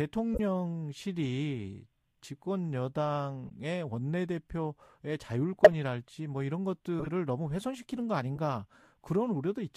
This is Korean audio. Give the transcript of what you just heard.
대통령실이 집권 여당의 원내대표의 자율권이랄지 뭐 이런 것들을 너무 훼손시키는 거 아닌가 그런 우려도 있지